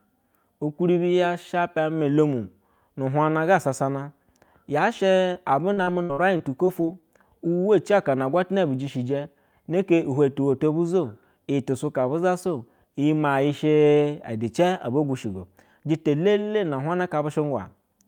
Ukwuribi ya shepe amɛ-olom nu uhwajna ga sasana. Yaa she abu name nu uraij tukwaofwo vuwa ci aka na agwatana be jishejɛ. Neke ihwe tuwoto bu za o iyi tusuka bu zasa a iyi maa ye shɛ edicɛ obo gwushigo. Jita elele na uhwajna kapeshe ngwe